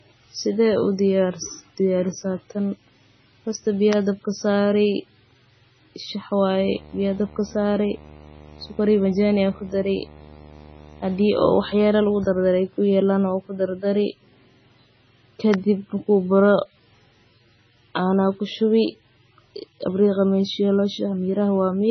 Sidee u diyariya tan sokor ayaa kudari wax yar marki iigu horeyse